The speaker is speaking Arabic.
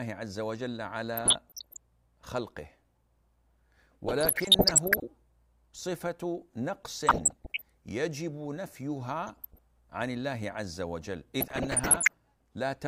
عز وجل على خلقه ولكنه صفة نقص يجب نفيها عن الله عز وجل إذ أنها لا